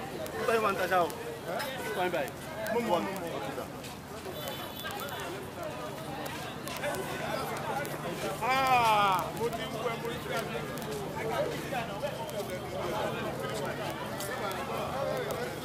Ah, mo ti ń wẹ mo ti